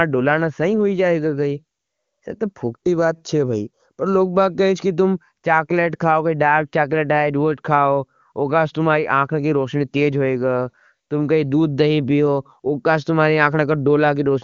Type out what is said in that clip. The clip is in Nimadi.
चे जो तु लोगबाग कहींच कि तुम चाकिलाश क्हाओ। एक टूराखड चाकिलाश कायद वो का हो, वो करस तुम्हारी आखं किं रोशनी तेज होईगा। तुम कहीं दूद दही पिहो तुमरी आख़णा कर डोला की रोषने